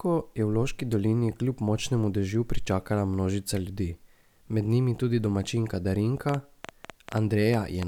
je v Loški dolini kljub močnemu dežju pričakala množica ljudi, med njimi tudi domačinka Darinka: "Andreja je